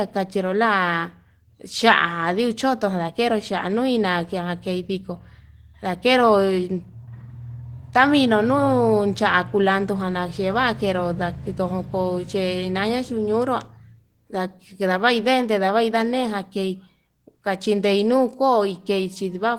kachero la ya'á yuu choto ndakero ya'á nuina ndakei viko ndakero taminu nuu, cha kulandu jan nakeva'a ndakero ndojoko che ñaña chuñuru nda kedavai nden kedavai nden najan kei kachinen nuu ko'o intei nichi kua